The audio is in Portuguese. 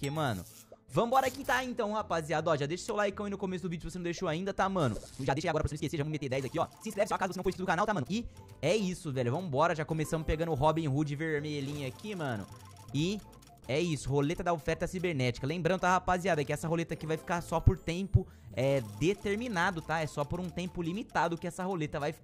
mano... Vambora que tá então, rapaziada, ó, já deixa seu like aí no começo do vídeo se você não deixou ainda, tá, mano? Já deixa aí agora pra você não esquecer, já vamos meter 10 aqui, ó Se inscreve se acaso caso você não for inscrito do canal, tá, mano? E é isso, velho, vambora, já começamos pegando o Robin Hood vermelhinho aqui, mano E é isso, roleta da oferta cibernética. Lembrando, tá, rapaziada, que essa roleta aqui vai ficar só por tempo é, determinado, tá? É só por um tempo limitado que essa roleta vai ficar